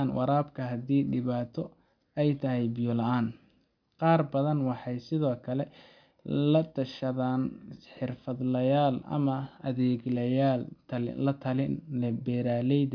waraabka haddii dhibaato ay tahay biyo la'aan. Qaar badan waxay sidoo kale la tashadaan xirfadlayaal ama adeeglayal la-talin ee beeralayda